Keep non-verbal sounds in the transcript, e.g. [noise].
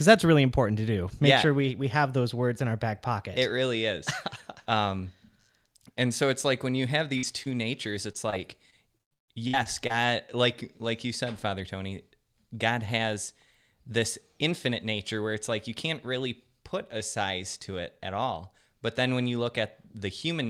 that's really important to do. Make yeah. sure we, we have those words in our back pocket. It really is. [laughs] um, and so it's like when you have these two natures, it's like, yes, God, like like you said, Father Tony, God has this infinite nature where it's like you can't really put a size to it at all. But then when you look at the human